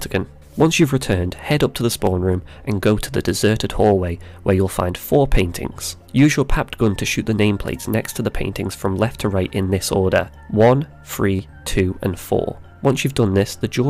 Pentagon. Once you've returned, head up to the spawn room and go to the deserted hallway where you'll find four paintings. Use your papped gun to shoot the nameplates next to the paintings from left to right in this order, 1, 3, 2 and 4. Once you've done this, the George